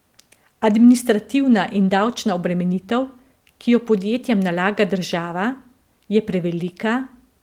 Administrativna in davčna obremenitev, ki jo podjetjem nalaga država, je prevelika,